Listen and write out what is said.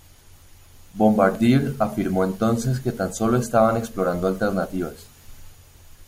Bombardier afirmó entonces que tan solo estaban explorando alternativas.